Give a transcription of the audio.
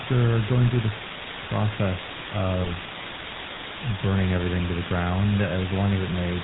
after going through this process of burning everything to the ground as long as it may